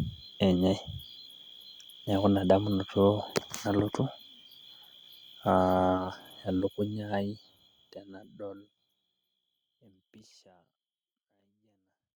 enyei, naaku ina damunoto nalotu olokunya aai tenadol empisha naaijo